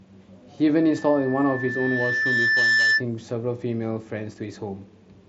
he even installed in one of his own washroom before inviting several female friends to his home